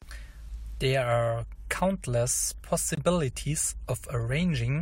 There are countless possibilities of arranging